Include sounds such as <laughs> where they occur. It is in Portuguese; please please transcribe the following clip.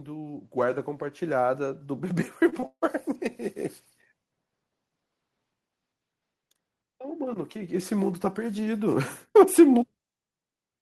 guarda compartilhada do bebê <laughs> reborn. Não, mano, que que esse mundo tá perdido. <laughs> Esse mundo